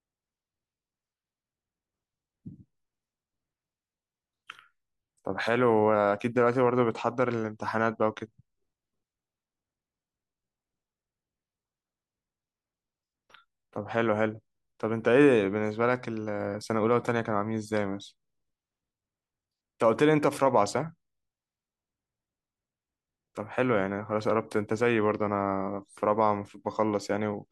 طب حلو اكيد دلوقتي برضه بتحضر الامتحانات بقى وكده طب حلو حلو طب انت ايه بالنسبة لك السنة الأولى والتانية كانوا عاملين ازاي مثلا؟ انت قلت لي انت في رابعة صح؟ طب حلو يعني خلاص قربت انت زيي برضه انا في رابعة المفروض بخلص يعني و...